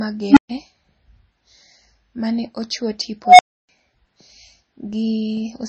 Magere mane ochuo tipone gi